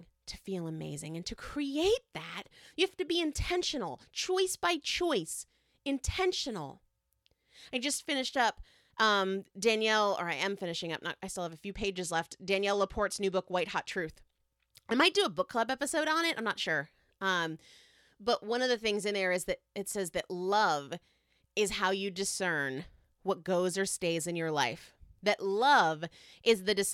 to feel amazing. And to create that, you have to be intentional, choice by choice, intentional. I just finished up um, Danielle, or I am finishing up, not I still have a few pages left. Danielle Laporte's new book, White Hot Truth. I might do a book club episode on it. I'm not sure. Um, but one of the things in there is that it says that love is how you discern what goes or stays in your life. That love is the